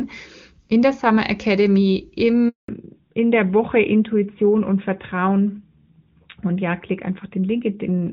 In der Summer Academy, im, in der Woche Intuition und Vertrauen. Und ja, klick einfach den Link in den